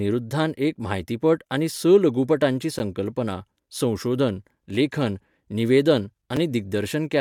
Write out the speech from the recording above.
अनिरुद्धान एक म्हायतीपट आनी स लघुपटांची संकल्पना, संशोधन, लेखन, निवेदन आनी दिग्दर्शन केलां.